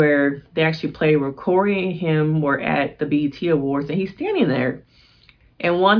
where they actually played where Cory and him were at the BET Awards and he's standing there. And one of